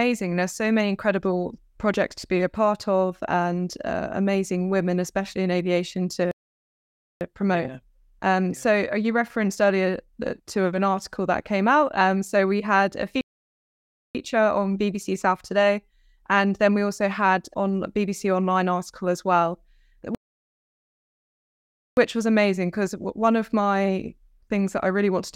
amazing. There's so many incredible projects to be a part of, and uh, amazing women, especially in aviation, to promote. Yeah. Um, yeah. So you referenced earlier to an article that came out. Um, so we had a feature on BBC South today and then we also had on BBC Online article as well, which was amazing because one of my things that I really want to